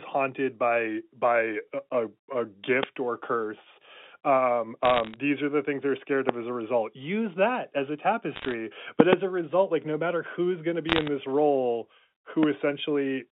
haunted by by a, a, gift or curse. Um, um, these are the things they're scared of as a result. Use that as a tapestry. But as a result, like no matter who's gonna be in this role, who essentially